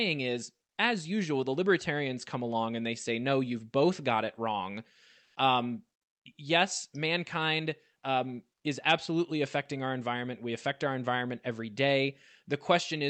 is, as usual, the libertarians come along and they say, no, you've both got it wrong. Um, yes, mankind um, is absolutely affecting our environment. We affect our environment every day. The question is